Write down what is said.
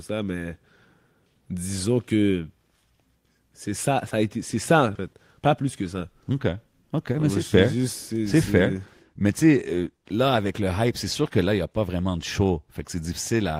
ça, mais disons que c'est ça, ça a été, c'est ça fait, pas plus que ça. Ok, ok, mais c'est fair, c'est fair. Mais tu sais, euh, là, avec le hype, c'est sûr que là, il n'y a pas vraiment de show. Fait que c'est difficile à,